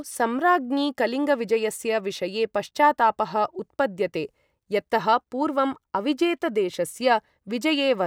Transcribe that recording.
सम्राज्ञि कलिङ्गविजयस्य विषये पश्चात्तापः उत्पद्यते, यतः पूर्वं अविजेतदेशस्य विजये